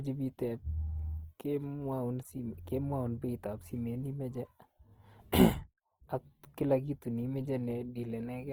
pitep kemwaun beit ap simet neimeche ak kila kitu neimeche nedilenee